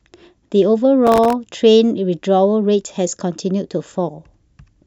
the overall train withdrawal rate has continued to fall